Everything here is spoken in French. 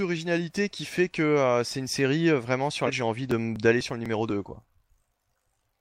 d'originalité qui fait que euh, c'est une série vraiment sur j'ai envie d'aller sur le numéro 2. Quoi.